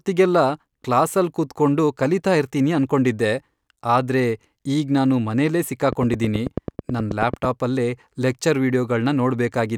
ಕ್ಲಾಸಲ್ ಕೂತ್ಕೊಂಡು ಕಲೀತಾ ಇರ್ತೀನಿ ಅನ್ಕೊಂಡಿದ್ದೆ.. ಆದ್ರೆ ಈಗ್ ನಾನು ಮನೆಲೇ ಸಿಕ್ಕಾಕೊಂಡಿದೀನಿ, ನನ್ ಲ್ಯಾಪ್ಟಾಪಲ್ಲೇ ಲೆಕ್ಚರ್ ವೀಡಿಯೊಗಳ್ನ ನೋಡ್ಬೇಕಾಗಿದೆ.